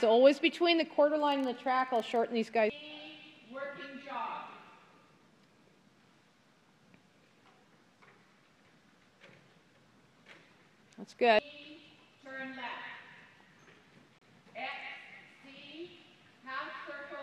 So always between the quarter line and the track, I'll shorten these guys That's good. turn left. X, C, half circle